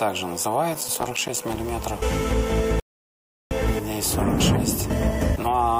также называется 46 миллиметров. Здесь 46. Ну а